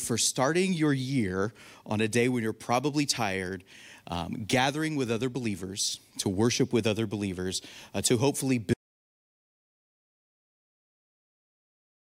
for starting your year on a day when you're probably tired, um, gathering with other believers, to worship with other believers, uh, to hopefully build